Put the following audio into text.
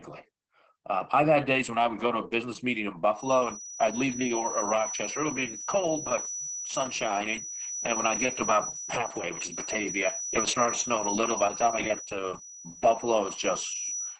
frankly. Um, I've had days when I would go to a business meeting in Buffalo and I'd leave New York or Rochester. It would be cold, but sun shining. And when I'd get to about halfway, which is Batavia, it would start snowing a little. By the time I get to Buffalo, it's just,